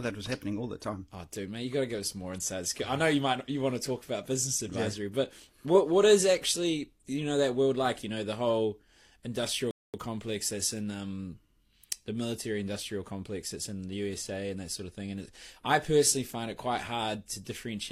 that was happening all the time oh dude man you got to give us more insights i know you might you want to talk about business advisory yeah. but what what is actually you know that world like you know the whole industrial complex that's in um the military industrial complex that's in the USA and that sort of thing and it, I personally find it quite hard to differentiate